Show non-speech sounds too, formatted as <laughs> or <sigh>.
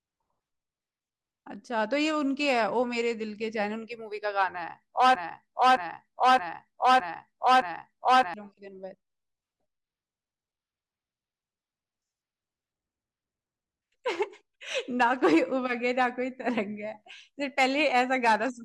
अच्छा तो ये उनकी है ओ मेरे दिल के चैन उनकी मूवी का गाना है और रहूंगी दिन भर <laughs> ना कोई उमंग है ना कोई तरंग है तो पहले ऐसा गाना सुन